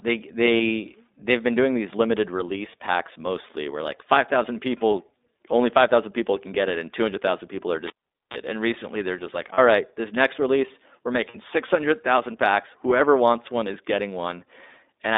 they they they've been doing these limited release packs mostly, where like five thousand people, only five thousand people can get it, and two hundred thousand people are And recently, they're just like, all right, this next release, we're making six hundred thousand packs. Whoever wants one is getting one. And I